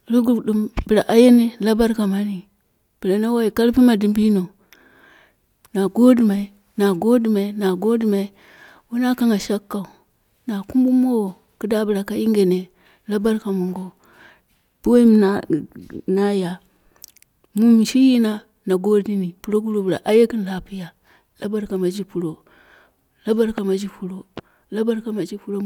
puroguru ɗɨm bɨla ayem la barka mani bɨla na wai karfi ma dimbiyik na godi mai na godɨmai na godɨmai wona kanghɨ shakkau, na kumbo mowu kida bɨla ka yinge ne la barka mongo boim mɨ na ya, mum shi yina na godini puroguru bila ayeyi gin lafiya la barka ma jipuo, la barka ma ji pura